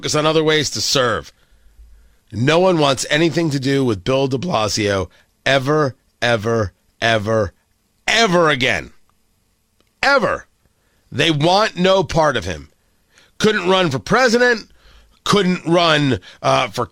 on other ways to serve. No one wants anything to do with Bill de Blasio ever, ever, ever, ever again. Ever. They want no part of him. Couldn't run for president, couldn't run uh, for